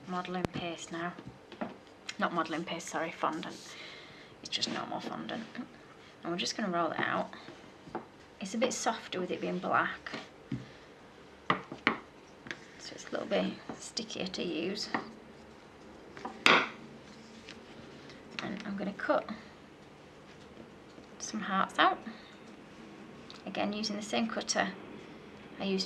modelling paste now not modelling paste sorry fondant it's just normal fondant and we're just going to roll it out. It's a bit softer with it being black, so it's a little bit stickier to use. And I'm going to cut some hearts out, again using the same cutter I used